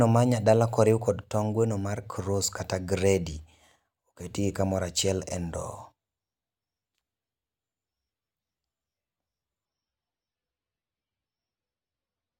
manyadala koriw gi tong gweno mar cross kata gredi. Oketgi kamoro aciel e ndoo